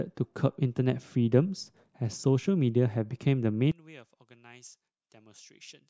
to curb internet freedoms as social media have became the main way of organise demonstrations